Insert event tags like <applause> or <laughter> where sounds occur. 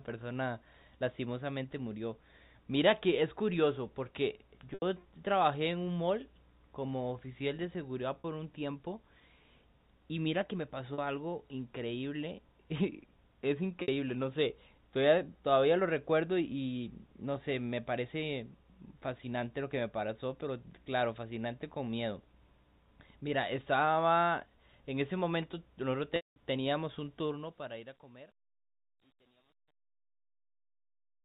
persona lastimosamente murió. Mira que es curioso porque yo trabajé en un mall como oficial de seguridad por un tiempo y mira que me pasó algo increíble. <laughs> Es increíble, no sé, todavía, todavía lo recuerdo y, y, no sé, me parece fascinante lo que me pasó, pero claro, fascinante con miedo. Mira, estaba en ese momento nosotros teníamos un turno para ir a comer y teníamos como la tres cuatro